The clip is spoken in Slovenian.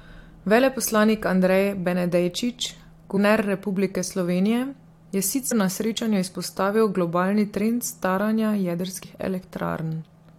Veleposlanik Andrej Benedejčič, guverner Republike Slovenije, je sicer na srečanju izpostavil globalni trend staranja jedrskih elektrarn.